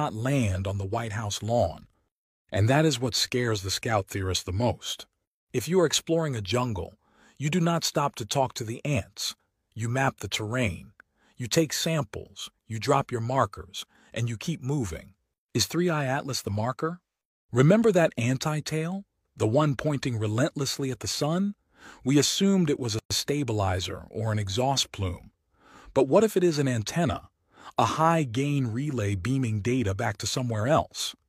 not land on the White House lawn. And that is what scares the scout theorist the most. If you are exploring a jungle, you do not stop to talk to the ants. You map the terrain. You take samples. You drop your markers. And you keep moving. Is 3I Atlas the marker? Remember that anti-tail? The one pointing relentlessly at the sun? We assumed it was a stabilizer or an exhaust plume. But what if it is an antenna, a high-gain relay beaming data back to somewhere else?